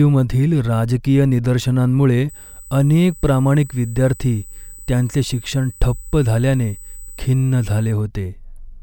जे.एन.यू.मधील राजकीय निदर्शनांमुळे अनेक प्रामाणिक विद्यार्थी त्यांचे शिक्षण ठप्प झाल्याने खिन्न झाले होते.